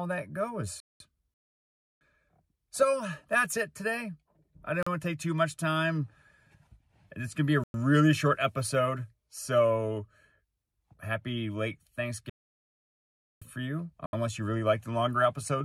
that goes. So that's it today. I didn't want to take too much time. It's going to be a really short episode. So happy late Thanksgiving, gift for you. Unless you really like the longer episodes,